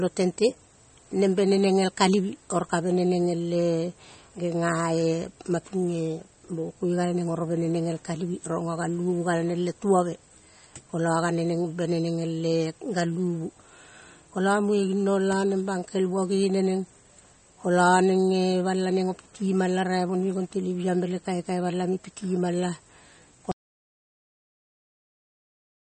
tente, neng benengeg el, kalivi. Oro ka beneneg el-e, genga eh ma ping eh. Bogoi gal neng oro beneneg el kalivi rongo galuvu gal neng le tuove, kolo beneneg el galuvu, kolo muge ginong lo bangkel buo geneneg kolo neng bal la neng, piti mala raivonoi gong televiambe le kaikai bala me piti mala, kolo